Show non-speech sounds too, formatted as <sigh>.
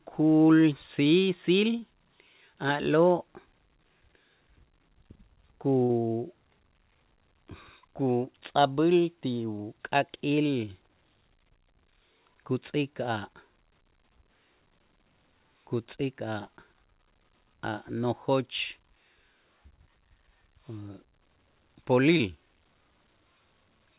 unukul siisil a'lo' ku- kutz'ajb'äl ti uk'aak'il kutz'ik a' kutz'ik a' a' nojoch <hesitation> polil